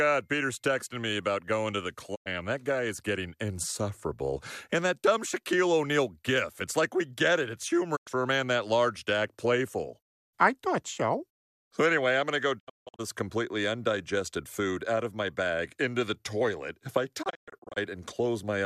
God, Peter's texting me about going to the clam. That guy is getting insufferable. And that dumb Shaquille O'Neal gif. It's like we get it. It's humorous for a man that large, Dak playful. I thought so. So anyway, I'm going to go dump all this completely undigested food out of my bag into the toilet. If I time it right and close my